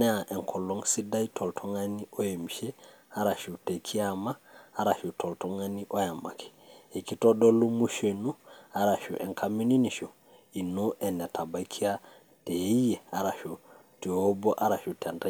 naa enkolong sidai toltungani oemishe, arashu tekiama arashu toltungani oemaki, itodolu mwisho ino arashu nkamimininisho ino enetabakia teeyie arashu teobo arashu tontae